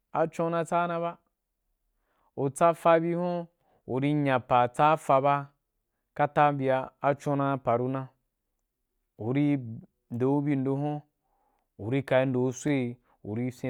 Achon na tsa naba, u tsa fa bi hun uri nya pa’ tsa’ fa ba, kato biya, achon na paru na, uri nɗe gu bin ndo, hun uri ka’ ri gu soi uri fyin